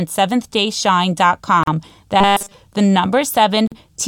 seventhdayshine.com. That's the number 7